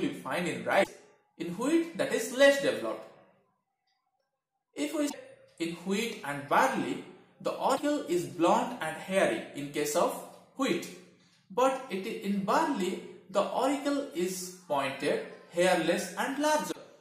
you find in rice, in wheat that is less developed. If we in wheat and barley, the auricle is blunt and hairy in case of wheat. But in barley, the auricle is pointed, hairless and larger